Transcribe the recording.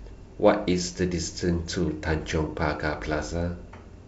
What IS The distance to Tanjong Pagar Plaza